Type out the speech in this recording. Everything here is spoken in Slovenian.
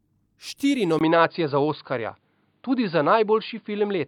Štiri nominacije za oskarja, tudi za najboljši film leta.